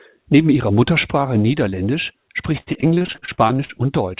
Neben ihrer Muttersprache Niederländisch spricht sie Englisch, Spanisch und Deutsch.